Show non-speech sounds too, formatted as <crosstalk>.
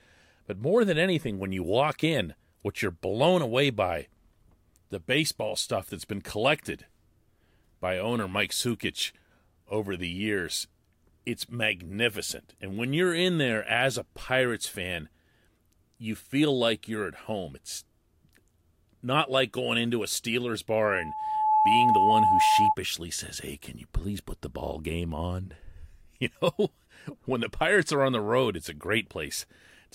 but more than anything, when you walk in, what you're blown away by the baseball stuff that's been collected by owner Mike Sukic over the years. It's magnificent. And when you're in there as a Pirates fan, you feel like you're at home. It's not like going into a Steelers bar and being the one who sheepishly says, Hey, can you please put the ball game on? <laughs> You know, when the Pirates are on the road, it's a great place